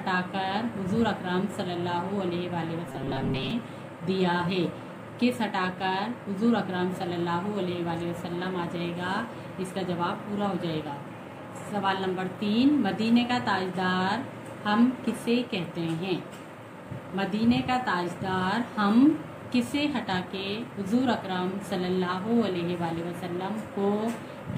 हटाकर हजूर अकरम सल्लल्लाहु अलैहि वसल्लम ने दिया है किस हटाकर हजूर अकरम सल्लल्लाहु अलैहि वसल्लम आ जाएगा इसका जवाब पूरा हो जाएगा सवाल नंबर तीन मदीने का ताजदार हम किसे कहते हैं मदीने का ताजदार हम किसे हटा के हजूर अकरम सल्ला वसम को